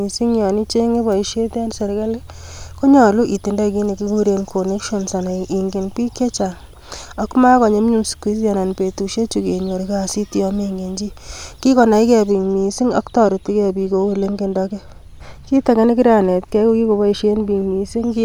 missing you ichengee boishiet en serkalii, konyoolu itindoi kit nekikuur en connections anan ingen bik chechang. Ako makonyumnyum sikuhisi anan betusiechu kenyoor kasit yon mengen chii. Kikonaigei biik missing ak toretigei bik koulengendokei. Kitagr nekiranetgei ko kikoboishien bik missing kit